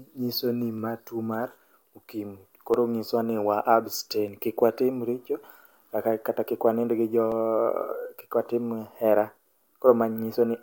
nyiso ni ma tuo mar okimi, koro ng'isowa ni wa abstain. Kik watim richo kata kik wanind gi jo kik watim hera, kor ma nyiso ni